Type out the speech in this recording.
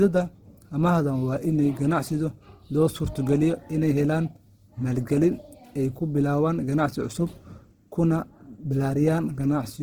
amaahdani waa in ganacsiyada loo suurogeliyo inay helaan maalgelin ay ku bilaabaan ganacsi cusub, ku ballaariyaan ganacsigooda